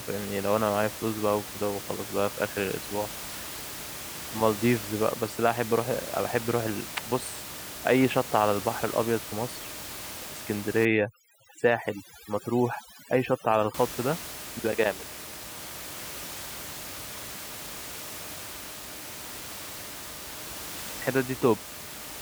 فاهمني لو انا معايا فلوس بقى وكده وخلاص بقى في اخر الاسبوع مالديفز بقى بس لا احب اروح بحب اروح ال... بص اي شط على البحر الابيض في مصر اسكندريه الساحل مطروح اي شط على الخط ده بيبقى جامد الحتت دي توب